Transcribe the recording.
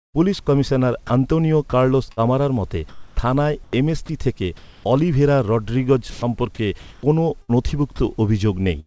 Police commissioner Antonio Carlos কামারার মতে, থানায় এম.এস.টি থেকে অলিভেরা রড্রিগেজ সম্পর্কে কোনও নথিভুক্ত অভিযোগ নেই।